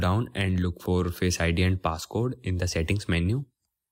down and look for Face ID and passcode in the settings menu.